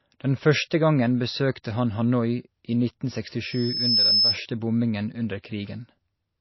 Den første gangen besøkte han Hanoi i 1967 under den verste bombingen under krigen.